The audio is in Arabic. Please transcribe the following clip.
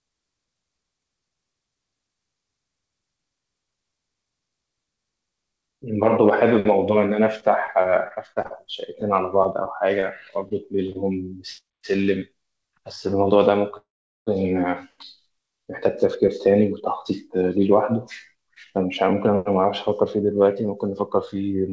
برضه بحب موضوع ان انا افتح افتح شقتين على بعض او حاجه واربط بينهم سلم بس الموضوع ده ممكن محتاج تفكير تاني وتخطيط ليه لوحده فمش عارف- ممكن انا ما اعرفش افكر فيه دلوقتي ممكن نفكر فيه